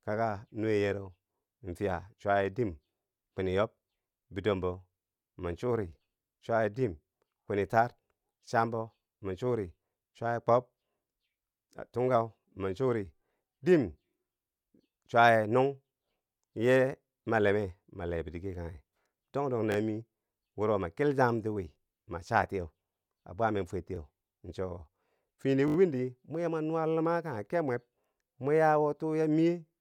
kaka nuwe yereu ma fiya chwaye dim kwini yob, bidombo min churi chwaye dim kwini ta'ar, chambo man churi chwaye kwob, tungka man churi dim chwaye nung, yee ma lem me ma lebo dige. kanghe, dong dong nami wuro ma kilchangum tiwi ma chatiyeu a bwa men fwer tiyeu cho wo fini windi mwe mwa nuwa luma kanghe keb mweb, mo ya wo tuu ya miye.